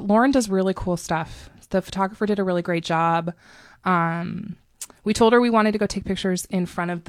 Lauren does really cool stuff. The photographer did a really great job. Um, we told her we wanted to go take pictures in front of